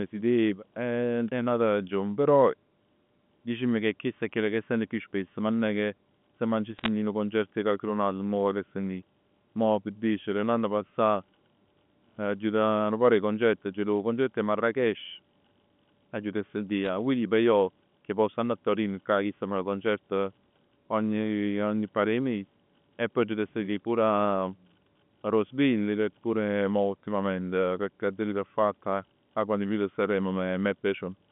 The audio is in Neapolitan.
si deve. Però dicimm che chest è chell che sent chiù spess, ma nun è che se m'aggia sentì nu concerto 'e cocched'un ato nun mo vag a sentì. Mo pe dicere l'anno passat so jut 'a nu par 'e concerti, so jut 'o concerto 'e Marracash, so jut 'a sentì a Willie Peyote che pò stann 'a Torin cà chist fann concert ogni ogni par 'e mesi. E poi aggio jut a sentì pur a Rose Villain e pure mo ultimamente 'a canzone che 'a fatt 'a quann è jut a Sanremo m'è m'è piaciuto.